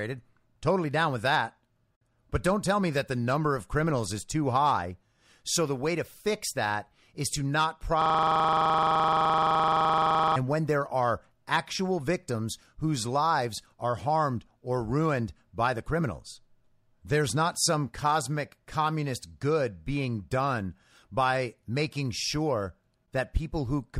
Totally down with that. But don't tell me that the number of criminals is too high. So the way to fix that is to not prosecute and when there are actual victims whose lives are harmed or ruined by the criminals. There's not some cosmic communist good being done by making sure that people who